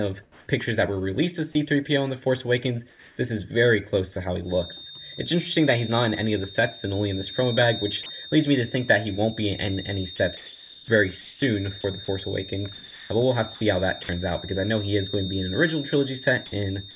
of pictures that were released of C-3PO in the Force Awakens, this is very close to how he looks. It's interesting that he's not in any of the sets and only in this promo bag, which leads me to think that he won't be in any set very soon for The Force Awakens, uh, but we'll have to see how that turns out because I know he is going to be in an original trilogy set in